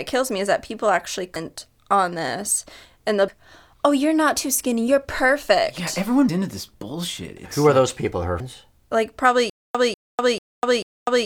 kills me is that people actually comment on this and they'll oh, you're not too skinny, you're perfect. Yeah, everyone into this bullshit. It's Who are like, those people? Her friends? Like, probably